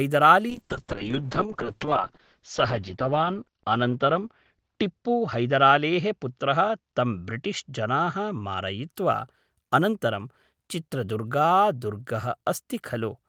हैदरालि तत्र युद्धं कृत्वा सः जितवान् अनन्तरं टिप्पु हैदरालेः पुत्रः तं ब्रिटिश्जनाः मारयित्वा अनन्तरं चित्रदुर्गा दुर्गः अस्ति खलु